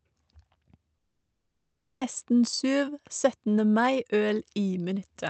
nesten syv 17. mai -øl i minuttet.